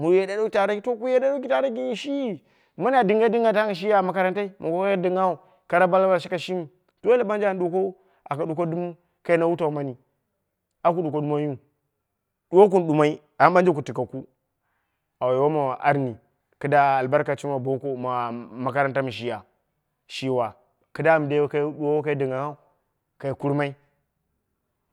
mɨye ɗaɗau tare to boku ye ɗaɗau gin shi, mani a dingeni dingngha tang shi ya makarantai, mongo woi dingnghau kara bala bala shakai, shimi dole ɓanje an duko aka ɗuko ɗɨm kai nawutau mani aku ɗuko ɗumoiyu ɗuwa kun ɗumoi amma ɓanje ku tikeku. A wai woma arni kɨdda albarkam ma boko ma makaranta mɨ shiya, shi wa kɨdda mindei kai ɗuwa woi kan dinga kau kai kumai,